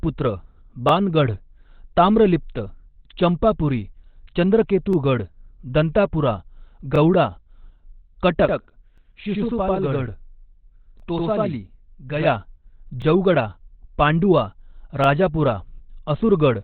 Bangarh, Tamralipta, Champapuri, Chandraketugarh, Dantapura, Gauda, Cuttack, Sisupalgarh, Tosali, Gaya, Jaugada, Pandua, Rajapura, Asurgarh